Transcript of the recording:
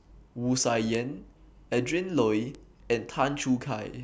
Wu Tsai Yen Adrin Loi and Tan Choo Kai